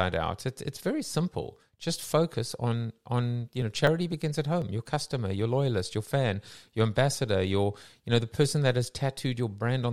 out. It's it's very simple. Just focus on on you know charity begins at home. Your customer, your loyalist, your fan, your ambassador, your you know the person that has tattooed your brand on